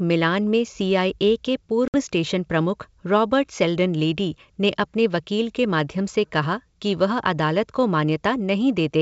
मिलान में C I A के पूर्व स्टेशन प्रमुख, रॉबर्ट सेल्डन लेडी, ने अपने वकील के माध्यम से कहा कि वह अदालत को मान्यता नहीं देते